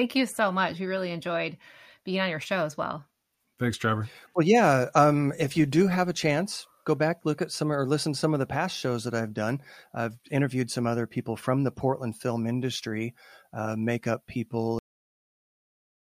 you so much. We really enjoyed being on your show as well. Thanks, Trevor. Well, yeah. Um, if you do have a chance, go back, look at some or listen to some of the past shows that I've done. I've interviewed some other people from the Portland film industry, uh, makeup people